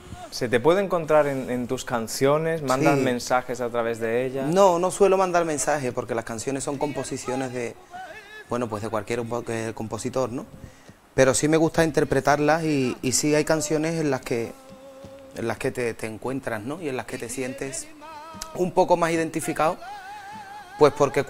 ¿Se te puede encontrar en, tus canciones? ¿Mandas mensajes a través de ellas? No, no suelo mandar mensajes porque las canciones son composiciones de, bueno, pues de cualquier compositor, ¿no? Pero sí me gusta interpretarlas y, sí hay canciones en las que, en las que te, te encuentras, ¿no? Y en las que te sientes un poco más identificado pues porque